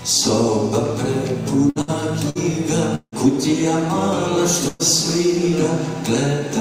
Soba prepuna knjiga, kutija mala što svira, gledam